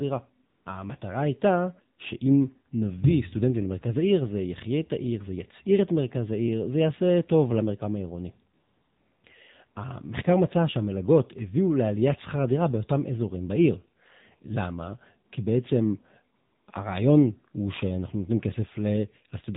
הדירה. המטרה הייתה שאם נביא סטודנטים למרכז העיר, זה יחיה את העיר, זה יצעיר את מרכז העיר, זה יעשה טוב למרקם העירוני. המחקר מצא שהמלגות הביאו לעליית שכר הדירה באותם אזורים בעיר. למה? כי בעצם הרעיון הוא שאנחנו נותנים כסף